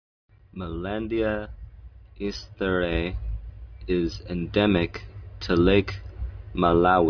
"Maylandia estherae" is endemic to Lake Malawi.